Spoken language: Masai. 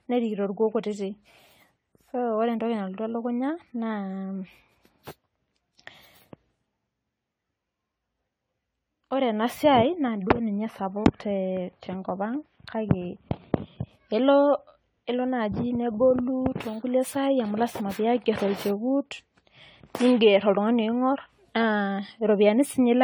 nerikito irkuon kutitik. Ore entoki nalotu elukunya naa, ore enasiai naduo ninye esapuk tenkop ang kake elio naji negolu tonkulie sai amu lasima pee aiger olchekut, niger oltung'ani oing'or, naa iropiyiani sinye ilak